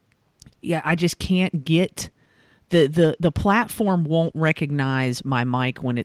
yeah, I just can't get the the the platform won't recognize my mic when it's